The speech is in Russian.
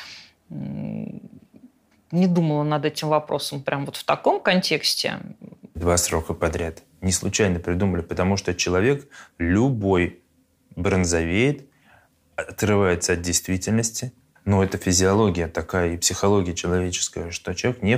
не думала над этим вопросом прям вот в таком контексте. Два срока подряд. Не случайно придумали, потому что человек любой бронзовеет, отрывается от действительности, но это физиология такая и психология человеческая, что человек не